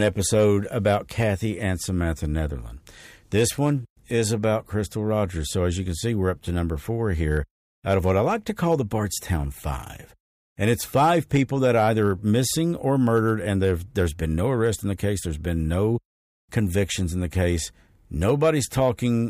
episode about Kathy and Samantha Netherland. This one is about Crystal Rogers. So as you can see, we're up to number four here out of what I like to call the Bardstown Five. And it's five people that are either missing or murdered, and there's been no arrest in the case. There's been no convictions in the case. Nobody's talking,